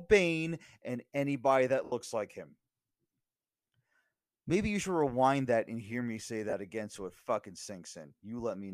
Cobain and anybody that looks like him. Maybe you should rewind that and hear me say that again so it fucking sinks in. You let me